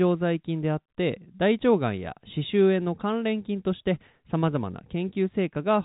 常在菌であって大腸がんや歯周炎の関連菌としてさまざまな研究成果が